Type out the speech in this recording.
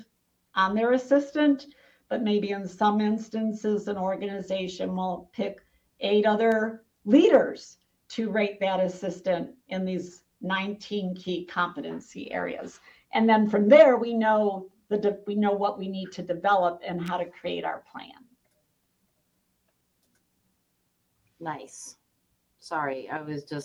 on their assistant, but maybe in some instances, an organization will pick eight other leaders to rate that assistant in these 19 key competency areas. And then from there, we know the we know what we need to develop and how to create our plan. Nice. Sorry, I was